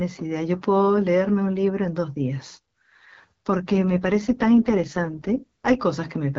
tienes idea. Yo puedo leerme un libro en dos días. porque me parece tan interesante. Hay cosas que me